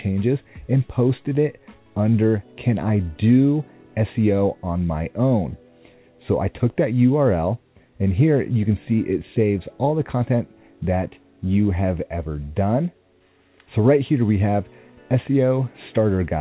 changes, and posted it under Can I Do SEO on My Own? So I took that URL, and here you can see it saves all the content that you have ever done. So right here we have SEO Starter